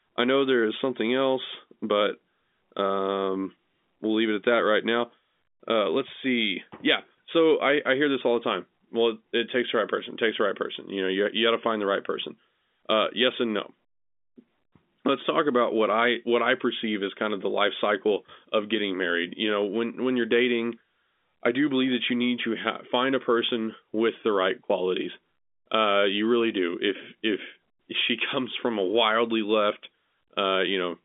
I know there is something else, but um, we'll leave it at that right now. Uh, let's see. Yeah. So I, I hear this all the time. Well, it, it takes the right person. It takes the right person. You know, you, you got to find the right person. Uh, yes and no. Let's talk about what I what I perceive as kind of the life cycle of getting married. You know, when when you're dating, I do believe that you need to ha- find a person with the right qualities. Uh, you really do. If if she comes from a wildly left, uh, you know,